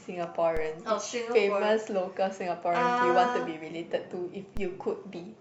Singaporean which famous local Singaporean do you want to be related to if you could be